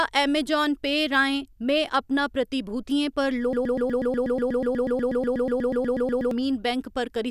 Amazon पेऽ राहें में अपना प्रतिभूतियें पर लोन ग्रामीण बैंक पर करी